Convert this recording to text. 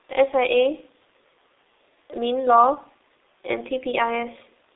S I A MINLAW and P P I S